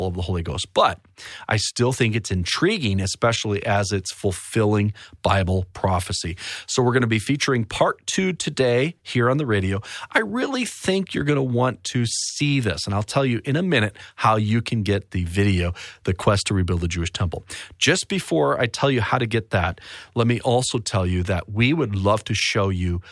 of the Holy Ghost. But I still think it's intriguing, especially as it's fulfilling Bible prophecy. So we're going to be featuring part two today here on the radio. I really think you're going to want to see this. And I'll tell you in a minute how you can get the video, The Quest to Rebuild the Jewish Temple. Just before I tell you how to get that, let me also tell you that we would love to show you